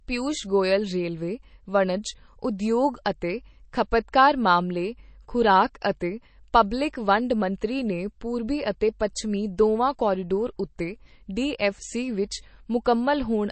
Piyush Goyal railway, ਵਣਜ, ਉਦਯੋਗ ਅਤੇ ਖਪਤਕਾਰ ਮਾਮਲੇ, ਖ਼ੁਰਾਕ ਅਤੇ ਪਬਲਿਕ ਵੰਡ ਮੰਤਰੀ ਨੇ ਪੂਰਬੀ ਅਤੇ ਪੱਛਮੀ ਦੋਵਾਂ ਕੋਰੀਡੋਰ ਉੱਤੇ ਡੀ ਐੱਫ ਸੀ ਵਿੱਚ ਮੁਕੰਮਲ ਹੋਣ